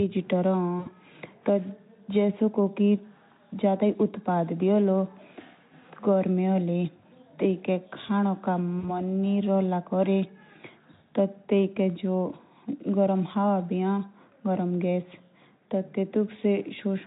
भी ए। अगर कोई मुझे गर्म करता है या उड़ता है। ते से तेतुक गरमी मुझ खाना बने का मन बी ना करो या सेओ तेतुक